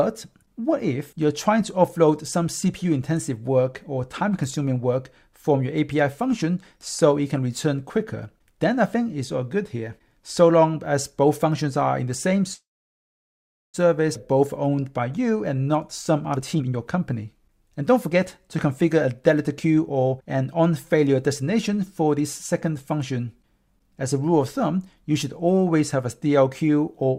But what if you're trying to offload some CPU intensive work or time consuming work from your API function so it can return quicker? Then I think it's all good here. So long as both functions are in the same service both owned by you and not some other team in your company. And don't forget to configure a dead letter queue or an on failure destination for this second function. As a rule of thumb, you should always have a DLQ or